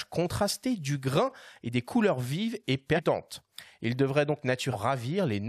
contrastées, du grain et des couleurs vives et percutantes. Il devrait donc naturellement ravir les